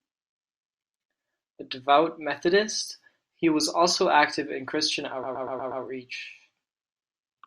A devout Methodist, he was also active in Christian outreach.